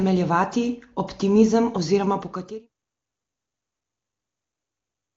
utemeljevati optimizem oziroma po kateri metodi ga potemtakem najti?